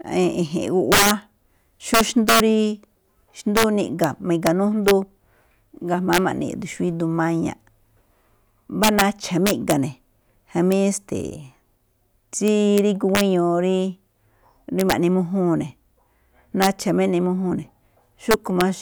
i̱ji̱nꞌ guꞌwáá, xó xndú rí niꞌga̱ mi̱ga̱ nújndú, ga̱jma̱á ma̱ꞌne yaꞌduun xúwí duun maña̱ꞌ, mbá nacha̱ máꞌ iꞌga̱ ne̱ jamí esteeꞌ rí rígú guéño rí ma̱ꞌne mújúun ne̱, nacha̱ máꞌ eꞌne mújúun ne̱. Xúꞌkhue̱n máꞌ xí